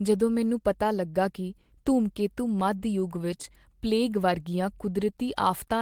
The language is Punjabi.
ਜਦੋਂ ਮੈਨੂੰ ਪਤਾ ਲੱਗਾ ਕੀ ਧੂਮਕੇਤੂ ਮੱਧ ਯੁੱਗ ਵਿਚ ਪਲੇਗ ਵਰਗੀਆਂ ਕੁਦਰਤੀ ਆਫ਼਼ਤਾਂ